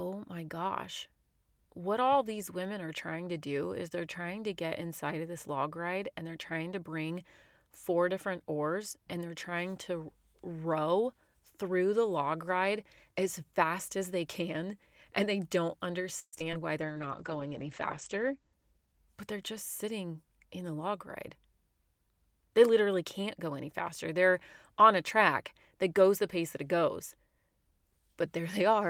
"Oh my gosh, what all these women are trying to do is they're trying to get inside of this log ride and they're trying to bring four different oars and they're trying to row through the log ride as fast as they can and they don't understand why they're not going any faster, but they're just sitting in the log ride. They literally can't go any faster. They're on a track that goes the pace that it goes. But there they are.